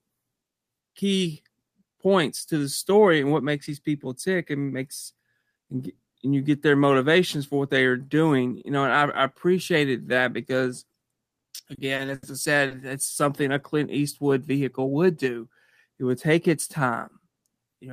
key points to the story and what makes these people tick and makes and, and you get their motivations for what they are doing. You know, and I, I appreciated that because again, as I said, that's something a Clint Eastwood vehicle would do. It would take its time. You